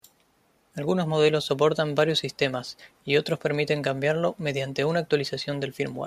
Algunos modelos soportan varios sistemas y otros permiten cambiarlo mediante una actualización del firmware.